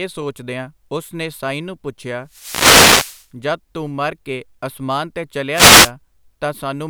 ਸੋਚਦਿਆਂ ਉਸ ਨੇ ਸਾਈਂ ਨੂੰ ਪੁੱਛਿਆ, ਸਾਈਂ, ਜਦ ਤੂੰ ਮਰ ਕੇ ਅਸਮਾਨ ਤੇ ਚਲਿਆ ਗਿਆ ਤਾਂ ਸਾਨੂੰ